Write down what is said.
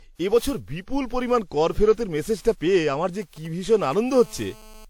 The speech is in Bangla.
এ বছর বিপুল পরিমাণ কর ফেরতের মেসেজটা পেয়ে আমার যে কী ভীষণ আনন্দ হচ্ছে!